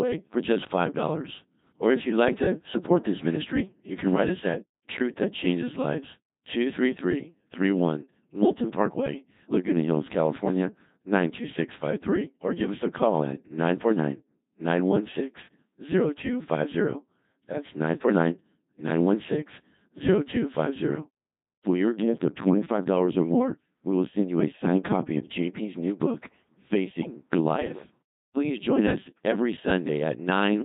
way for just $5. Or if you'd like to support this ministry, you can write us at Truth That Changes Lives, 23331 Moulton Parkway, Laguna Hills, California, 92653, or give us a call at 949 916 0250. That's 949 916 0250. For your gift of $25 or more, we will send you a signed copy of JP's new book Facing Goliath. Please join us every Sunday at 9